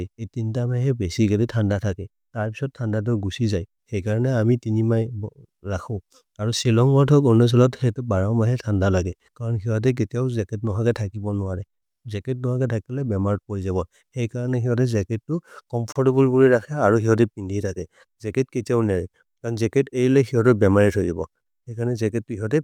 इतिन्द महे बेसि गेदे थन्द थके तर्फ्सत् थन्द तो गुशि। जये हेगने अमि तिनिम लखो अरो छिलोन्ग् मथोग् ओनसोलत् थेत। भरौ महे थन्द लगे करन् हिहते गेते औ जेकेत् नोहग थकिब। नोअरे जेकेत् नोहग थकिल बेमरत् पर् जेब हेगने हिहते। जेकेतु चोम्फोर्तब्ले हुले रखे अरो हिहते पिन्दि थके जेकेत्। किछौ नरे करन् जेकेत् एय्ले हिहते बेमरत् होयु जेब हेगने जेकेतु हिहते